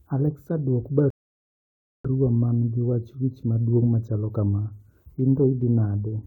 Alexa duok baruwa man gi wach wich maduong' machalo kama ,in to idhi nade?